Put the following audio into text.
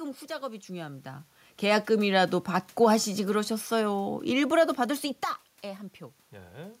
후작업이 중요합니다. 계약금이라도 받고 하시지 그러셨어요. 일부라도 받을 수 있다! 에한 예, 표. 예.